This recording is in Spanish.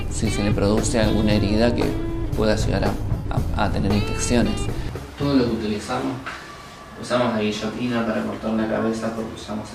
si se le produce alguna herida que pueda ayudar a, tener infecciones. Todo lo que utilizamos, usamos la guillotina para cortar la cabeza porque usamos